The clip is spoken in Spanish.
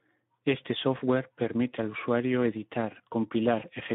Este software permite al usuario editar, compilar,